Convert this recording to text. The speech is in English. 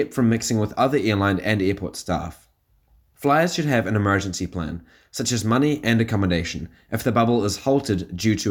from mixing with other airline and airport staff. Flyers should have an emergency plan, such as money and accommodation, if the bubble is halted due to